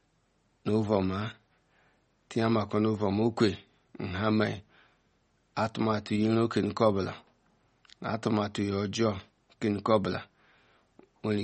nu ovu oma okwe ma nhareyor meyi atumatu ke ogbula ke mioreke